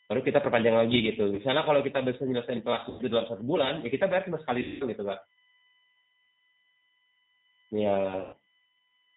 baru kita perpanjang lagi gitu. Misalnya kalau kita bisa nyelesain kelasnya itu dalam satu bulan, ya kita bayar cuma sekali gitu kak. Ya,